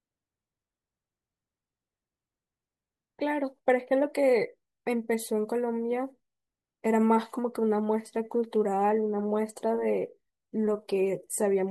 Claro, pero es que lo que empezó en Colombia era más como que una muestra cultural, una muestra de lo que se habían